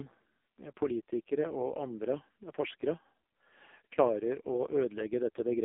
politikere og andre forskere klarer å ødelegge dette